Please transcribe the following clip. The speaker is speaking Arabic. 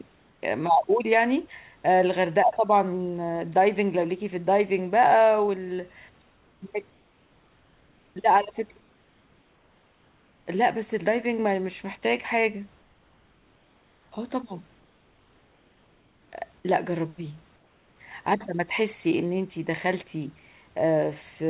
آه، معقول يعني آه، الغردقة طبعا آه، الدايفنج لو ليكي في الدايفنج بقى وال لا على فكرة لا بس الدايفنج ما مش محتاج حاجة اه طبعا لا جربيه عارفه ما تحسي ان انتي دخلتي آه، في